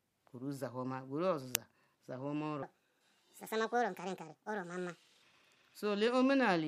zahumagweru ozaza zahuoma oro zazanmekwo oro nkarinkari oro manma so lekpo omena-eli